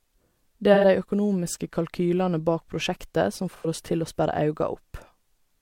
Det dei økonomiske kalkylane bak prosjektet som får oss til å sperra auga opp.